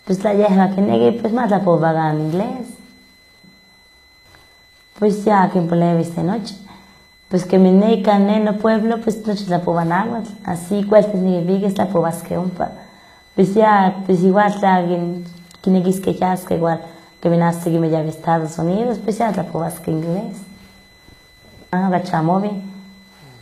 tla yehwan kineki pues ma tlapowakan inglés. Pues ya kinpalewis de nochi, pues kemi ne kanin neh nopueblo pues nochi tlapowah nahuatl, así kualtis nikinwikas tlapowaskeh ompa, pues ya pues igual tla kin- kinekiskeh yaskeh kemin axan seki yawih estados unidos pues ya tlapowaskeh inglés, aha, okachi amo owih.